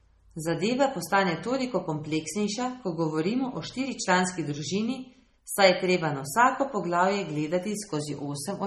Zadeva postane toliko kompleksnejša, ko govorimo o štiričlanski družini, saj je treba na vsako poglavje gledati skozi osem